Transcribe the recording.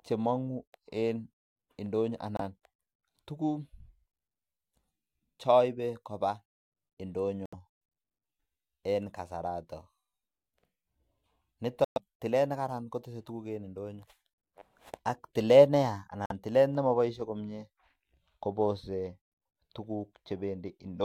che mangu en indonyo anan tukuk choibe koba indonyo en kasarato, nitok tilet ne kararan kotese tukuk en indonyo ak tilet ne ya anan tilet ne moboisie komie kobose tukuk chebendi